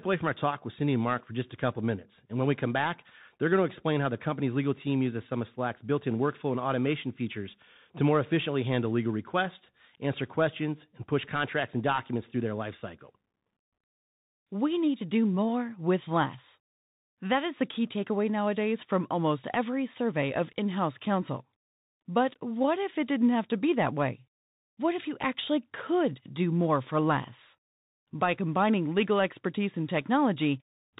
away from our talk with Cyndi and Mark for just a couple minutes. And when we come back, they're going to explain how the company's legal team uses some of Slack's built in workflow and automation features to more efficiently handle legal requests, answer questions, and push contracts and documents through their lifecycle. We need to do more with less. That is the key takeaway nowadays from almost every survey of in house counsel. But what if it didn't have to be that way? What if you actually could do more for less? By combining legal expertise and technology,